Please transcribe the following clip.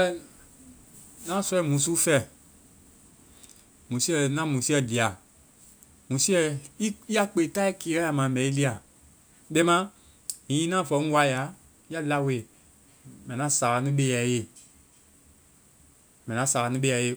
Na sɔe musu fɛ, musiiɛ, na musiiɛ dia. Musiiɛ, iya kpee taayɛ kiiɛ wa ya ma mbɛ i dia. Bɛma hiŋi ŋna fɔ ŋ waa i ya, ya laoe, mbɛ na sawanu be a ye. Mbɛ na sawanu be a ye.